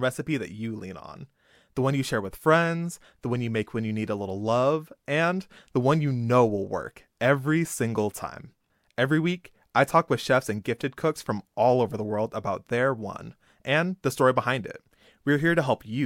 recipe that you lean on the one you share with friends, the one you make when you need a little love, and the one you know will work every single time. Every week, I talk with chefs and gifted cooks from all over the world about their one and the story behind it. We're here to help